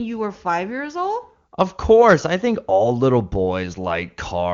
you were five years old? Of course, I think all little boys like cars